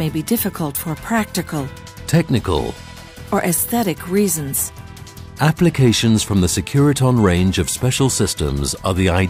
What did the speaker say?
may be difficult for practical, technical, or aesthetic reasons, applications from the Securiton range of special systems are the